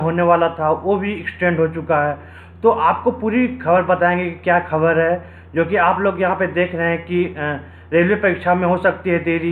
होने वाला था वो भी एक्सटेंड हो चुका है तो आपको पूरी खबर बताएंगे कि क्या खबर है जो कि आप लोग यहाँ पे देख रहे हैं कि रेलवे परीक्षा में हो सकती है देरी